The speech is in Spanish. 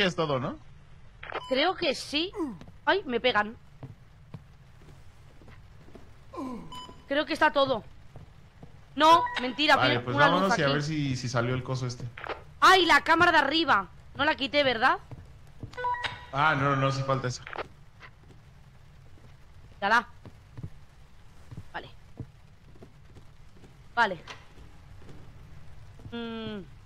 ya es todo, ¿no? Creo que sí. Ay, me pegan. Creo que está todo. No, mentira. Vale, pues vámonos a ver si, salió el coso este. ¡Ay, la cámara de arriba! No la quité, ¿verdad? Ah, no, no, sí falta eso. la Vale. Vale. Mm.